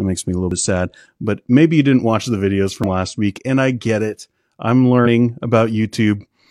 makes me a little bit sad, but maybe you didn't watch the videos from last week, and I get it. I'm learning about YouTube